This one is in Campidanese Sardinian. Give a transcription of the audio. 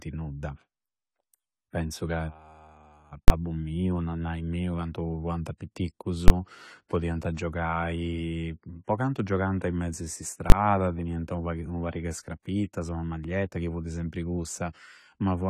nudda. Penzu ca babbu miu, nannai miu, candu fuanta pitticcussu podianta giogai, po cantu gioganta in mezu a s'istrada, tenianta u, ua pariga e crappittasa, ua maglietta chi fudi sempri cussa, ma